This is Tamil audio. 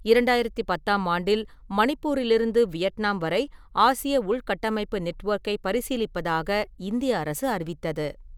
இரண்டாயிரத்து பத்தாம் ஆண்டில், மணிப்பூரிலிருந்து வியட்நாம் வரை ஆசிய உள்கட்டமைப்பு நெட்வொர்க்கைப் பரிசீலிப்பதாக இந்திய அரசு அறிவித்தது.